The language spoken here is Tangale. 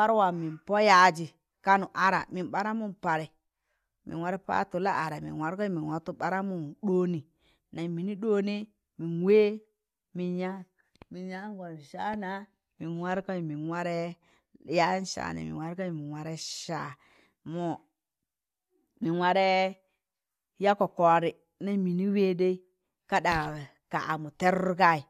parwam mịn pọ yaịzị kanụ ara mịn ɓaramụn mịn parị mịn warẹ patụ la ara mịn warẹị mịn wargọị mịn ɓaaramịn ɗọọnị nam mịnị ɗọọnẹ mịn wẹ mịn yaan mịn yaan gọn saana mịn wargọị mịn warẹ mịn wargẹ saa mọ mịn warẹ yaa nam mịnị wẹẹ kaɗa ka amụ tẹẹdụt gayị